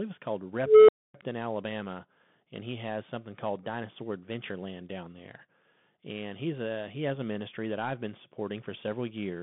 it's called Repton, Repton, Alabama, and he has something called Dinosaur Adventureland down there. And he's a he has a ministry that I've been supporting for several years